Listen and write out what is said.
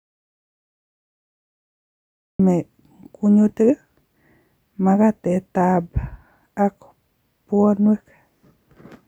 neng'emei kunyutik, magatetab ak buonwek.